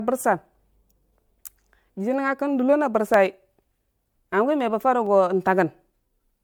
birsan, jiiya nəngnga kə dəllon a birsai, hangu me bə fare go taggin,